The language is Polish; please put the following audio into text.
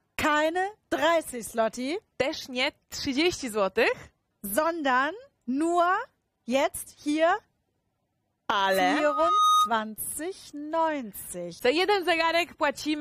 Keine 30 Slotti. Też nie 30 zł. Sondern nur jetzt hier ale... 24,90. Za jeden zegarek płacimy